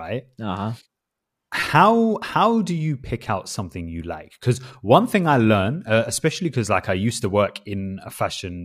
right? Uh-huh. How how do you pick out something you like? Because one thing I learned, uh, especially because like I used to work in a fashion